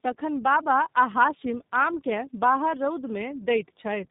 तखन बाबा आ हाशिम आमकेँ बाहर रौदमे दैत छथि।